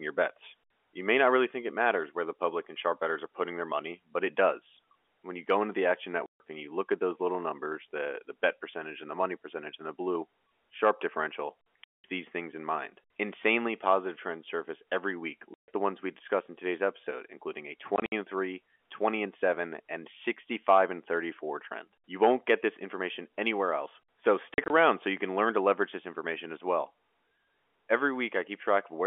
your bets? You may not really think it matters where the public and sharp bettors are putting their money, but it does. When you go into the Action Network and you look at those little numbers, the, the bet percentage and the money percentage and the blue sharp differential, these things in mind. Insanely positive trends surface every week, like the ones we discussed in today's episode, including a 20 and 3, 20 and 7, and 65 and 34 trend. You won't get this information anywhere else. So stick around so you can learn to leverage this information as well. Every week, I keep track of where